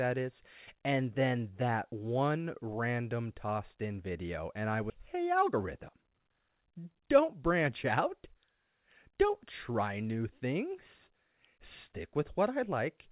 that is. And then that one random tossed in video. And I was hey, algorithm, don't branch out. Don't try new things. Stick with what I like.